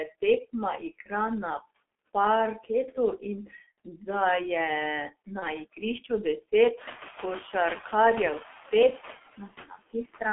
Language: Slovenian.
tekma igra na parketu in da je na igrišču deset košarkarjev, pet na vsaki